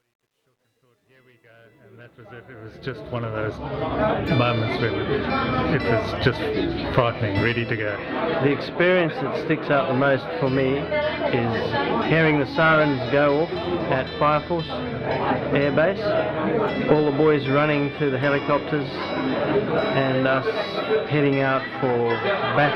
body just shook and thought, here we go, and that was it. It was just one of those moments where it was just frightening, ready to go. The experience that sticks out the most for me is hearing the sirens go off at Fire Force Air Base, all the boys running to the helicopters and us heading out for battle